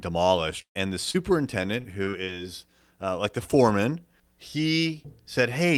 demolished, and the superintendent, who is uh, like the foreman, he said, "Hey,